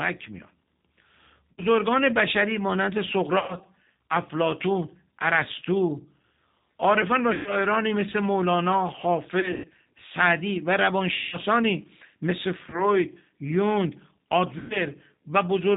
کمک میاد بزرگان بشری مانند سقراط، افلاتون ارسطو عارفان و شاعرانی مثل مولانا حافظ سعدی و روانشناسانی مثل فروید یونگ آدلر و